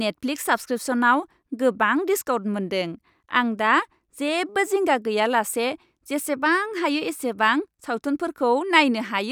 Netflix साब्सक्रिपसनआव गोबां discount मोन्दों। आं दा जेबो जिंगा गैयालासे जेसेबां हायो एसेबां सावथुनफोरखौ नायनो हायो।